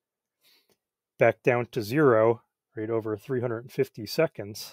back down to zero, right over 350 seconds,